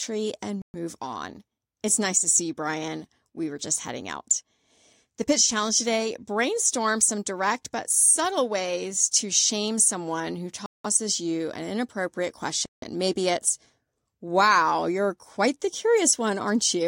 and move on. It's nice to see you, Brian. We were just heading out. The pitch challenge today brainstorm some direct but subtle ways to shame someone who tosses you an inappropriate question. Maybe it's, wow, you're quite the curious one, aren't you?